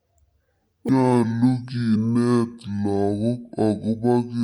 Nyalu kenet lagok akopo